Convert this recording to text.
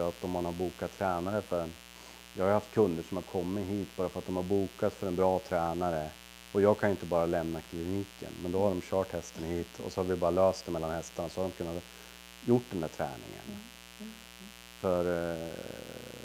att om man har bokat tränare för en... Jag har haft kunder som har kommit hit bara för att de har bokat för en bra tränare. Och jag kan ju inte bara lämna kliniken. Men då har de kört hästen hit och så har vi bara löst det mellan hästarna. Så har de kunnat gjort den där träningen. Mm. För eh,